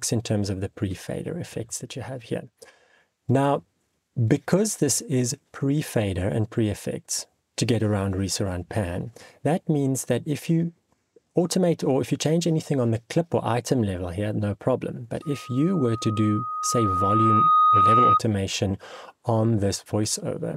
in terms of the pre-fader effects that you have here. Now, because this is pre-fader and pre-effects to get around ReaSurroundPan, that means that if you automate or if you change anything on the clip or item level here, no problem. But if you were to do, say, volume or level automation on this voiceover,